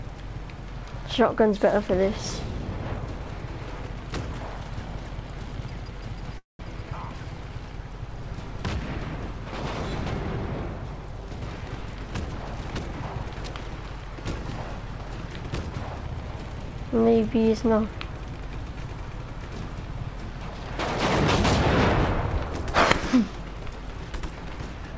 Shotgun's better for this. Maybe it's not.